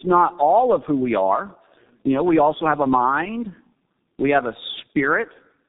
not all of who we are. You know, we also have a mind, we have a spirit,